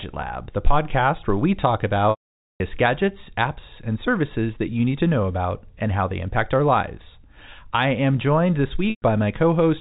Lab, the podcast where we talk about latest gadgets, apps, and services that you need to know about and how they impact our lives. I am joined this week by my co host,